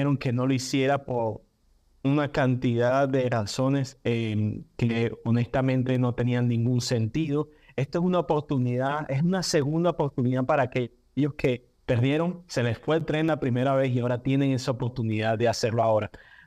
dijeron que no lo hiciera por una cantidad de razones em, que honestamente no tenían ningún sentido. Esto es una oportunidad, es una segunda oportunidad para que ellos que perdieron, se les fue el tren la primera vez y ahora tienen esa oportunidad de hacerlo ahora.